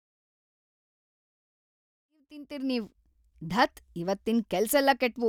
ಬೇಕಾಗಿರ ಸಾಮಾನೇ ಖಾಲಿ ಮಾಡ್ಕೊಂಡ್‌ ನಮ್ ಜೀವ್‌ ತಿನ್ತೀರ್ ನೀವ್..ಧತ್..‌ ಇವತ್ತಿನ್ ಕೆಲ್ಸೆಲ್ಲ ಕೆಟ್ವು.